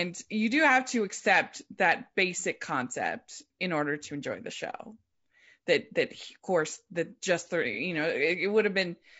you do have to accept that basic concept in order to enjoy the show. That that of course that just the you know it, it would have been